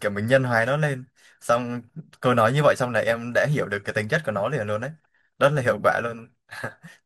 kiểu mình nhân hóa nó lên xong cô nói như vậy xong là em đã hiểu được cái tính chất của nó liền luôn đấy rất là hiệu quả luôn